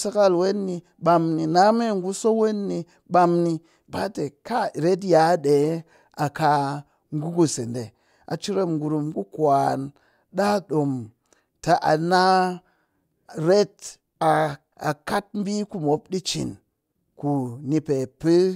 sakal wen yini ɓe ɓam ni, na me ngu so wen yi ni ɓam ni ɓaa tɨ kai ret ya ɗee a kaa ngu ku se ɗe, a cereem ngurum ku kwan ɗa ɗom tɨ a na ret a a kat ɓii ku mop ɗi cin ku ni pe pee